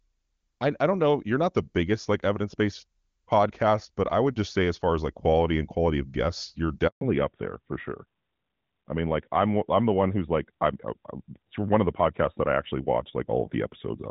I, I don't know, you're not the biggest like evidence based podcast, but I would just say as far as like quality and quality of guests, you're definitely up there for sure. I mean, like I'm I'm the one who's like I'm, I'm it's one of the podcasts that I actually watch like all of the episodes